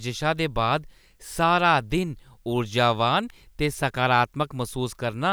बरजशा दे बाद सारा दिन ऊर्जावान ते सकारात्मक मसूस करना